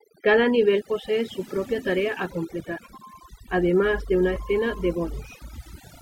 Cada nivel posee su propia tarea a completar, además de una escena de bonus.